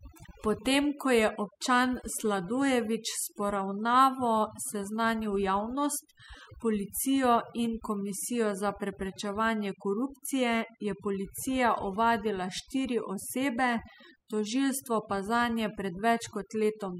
Potem ko je občan Sladojevič s poravnavo seznanil javnost, policijo in komisijo za preprečevanje korupcije, je policija ovadila štiri osebe, tožilstvo pa zanje pred več kot letom